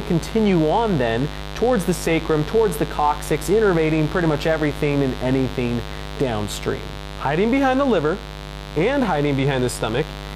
to continue on then towards the sacrum, towards the coccyx, innervating pretty much everything and anything downstream. Hiding behind the liver and hiding behind the stomach